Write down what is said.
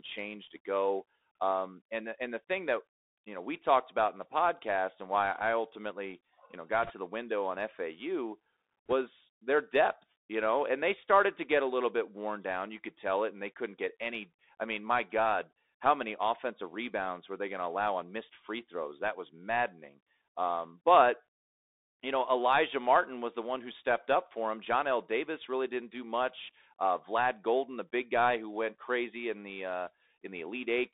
change to go. Um, and the, and the thing that you know we talked about in the podcast and why I ultimately you know got to the window on FAU was their depth, you know, and they started to get a little bit worn down. You could tell it, and they couldn't get any. I mean, my God, how many offensive rebounds were they going to allow on missed free throws? That was maddening. Um, but, you know, Alijah Martin was the one who stepped up for him. Johnell Davis really didn't do much. Uh, Vlad Goldin, the big guy who went crazy in the uh, in the Elite Eight